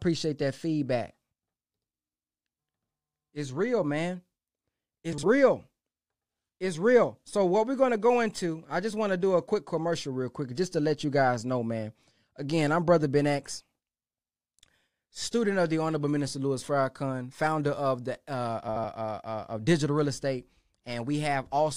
appreciate that feedback. It's real, man. It's real. It's real. So what we're gonna go into, I just want to do a quick commercial real quick, just to let you guys know, man. Again, I'm Brother Ben X, student of the Honorable Minister Louis Farrakhan, founder of the uh, uh, uh, uh of Digital Real Estate, and we have also